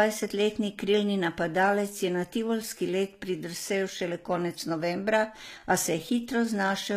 Petindvajsetletni krilni napadalec je na tivolski led pridrsal šele konec novembra, a se je hitro znašel